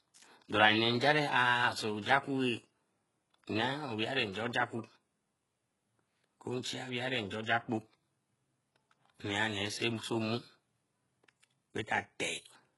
Dora nne nja ra aru sai njakpo ree, a weeri ye nja jaku, okun nchia weeriye nja ojakpo neriye soso nmu ra ka tei,